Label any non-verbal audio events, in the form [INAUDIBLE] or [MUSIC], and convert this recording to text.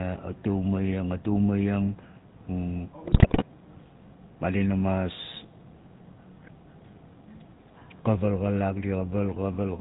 adauma iyang a daumayang [HESITATION] madiana mass kaval xalaak, di xaval, xaval,